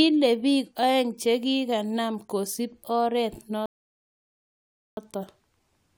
kile biik oeng che kikunam kosub oret noto